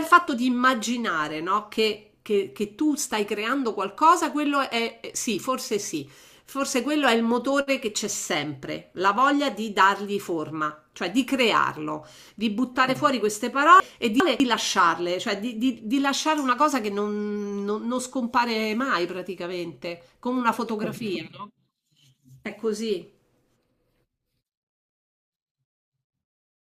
il fatto di immaginare, no, che, che- che tu stai creando qualcosa, quello è, eh, sì, forse sì, forse quello è il motore che c'è sempre, la voglia di dargli forma, cioè di crearlo, di buttare Mm. fuori queste parole e di lasciarle, cioè di, di- di lasciare una cosa che non, non- non scompare mai praticamente, come una fotografia, no? È così.